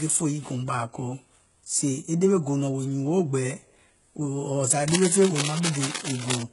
fòi yii kèum ɓȧȧ kɔɔ, sèè e ɗewe gò nɔ̀ŋ wèè wò nyùùŋ woo gbɛ̀ɛ̀, ɔ̀ɔ̀ zȧ ɗewe fè wèè maŋ ɓèmè è gòò,